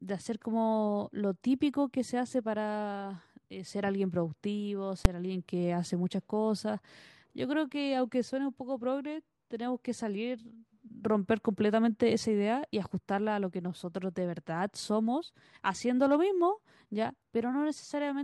de hacer como lo típico que se hace para eh, ser alguien productivo, ser alguien que hace muchas cosas. Yo creo que aunque suene un poco progre, tenemos que salir, romper completamente esa idea y ajustarla a lo que nosotros de verdad somos, haciendo lo mismo, ya, pero no necesariamente